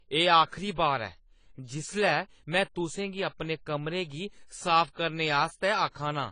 एह् आखरी बारी ऐ जिसलै में तुसें गी अपने कमरे गी साफ करने आस्तै आख ना आं।